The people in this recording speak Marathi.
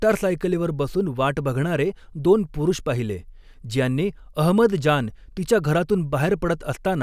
मोटारसायकलीवर बसून वाट बघणारे दोन पुरुष पाहिले, ज्यांनी अहमद जान तिच्या घरातून बाहेर पडत असताना